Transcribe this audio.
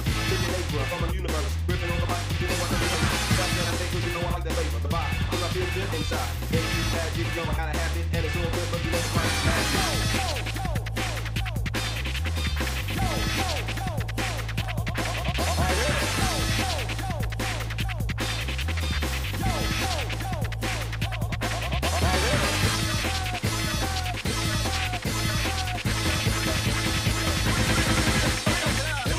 Living labor from a universe, ripping on the mic, you know what I'm doing. That's what I think, cause you know I like that flavor. The vibe, cause I feel good inside. Baby, magic, you know I gotta have it.